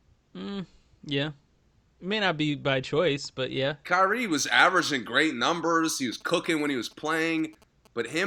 mm, yeah may not be by choice, but yeah. Kyrie was averaging great numbers. He was cooking when he was playing, but him